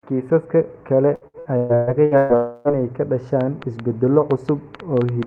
Kiisaska kale ayaa laga yaabaa inay ka dhashaan isbeddello cusub oo